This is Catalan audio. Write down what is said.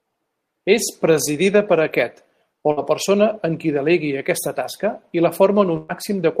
És presidida per aquest, o la persona en qui delegui aquesta tasca, i la formen un màxim de